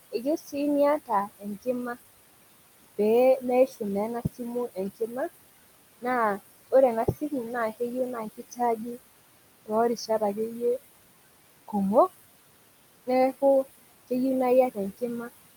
eyieu si niata enkima. Pee meishu na ena simu enkima, na ore ena simu na keyieu na kichaaji torishat akeyie kumok. Neeku keyieu naiyata enkima.